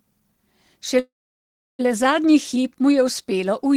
Šele zadnji hip mu je uspelo